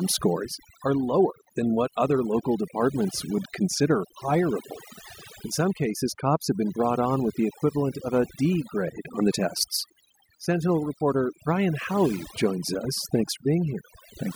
scores are lower than what other local departments would consider hireable. In some cases, cops have been brought on with the equivalent of a D grade on the tests. Sentinel reporter Brian Howey joins us. Thanks for being here. Thanks